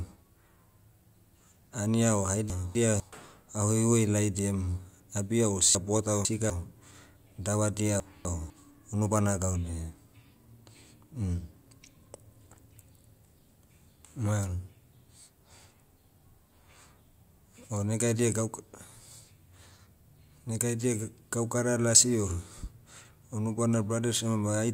ania o haidia, ah hoihoi laidiam, abia o siga buatau, davadia o, unubana gaudia. M- ma, o negaidia gauk- negaidia gaukara lasi o, unubana brothers ema